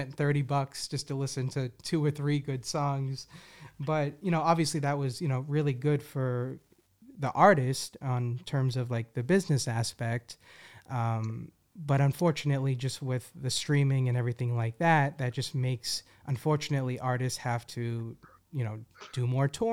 30 bucks just to listen to two or three good songs but you know obviously that was you know really good for the artist on terms of like the business aspect um, but unfortunately just with the streaming and everything like that that just makes unfortunately artists have to you know do more